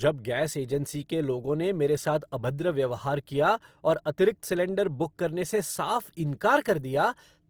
जब gas agency के लोगों ने मेरे साथ अभद्र व्यवहार किया और अतिरिक्त सिलेंडर बुक करने से साफ़ इनकार कर दिया